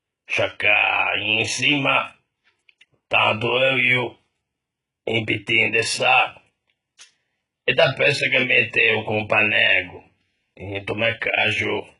sciaccâ in çimma, tanto euio e un pittin de sâ, e dapeu se ghe mette o companægo, into mæ caxo